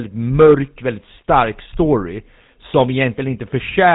väldigt mörk, väldigt stark story. Som egentligen inte förtjänar